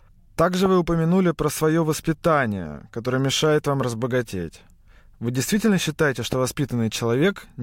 Также вы упомянули про свое воспитание, которое мешает вам разбогатеть. Вы действительно считаете, что воспитанный человек